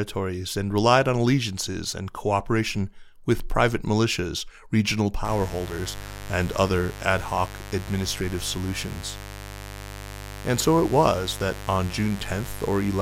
territories and relied on allegiances and cooperation with private militias, regional power holders, and other ad hoc administrative solutions. And so it was that on June 10th or